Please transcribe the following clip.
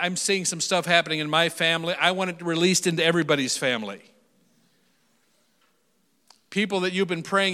am seeing some stuff happening in my family. I want it released into everybody's family. People that you've been praying